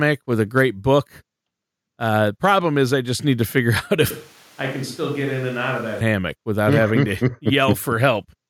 with a great book. Uh, problem is, I just need to figure out if I can still get in and out of that hammock without having to yell for help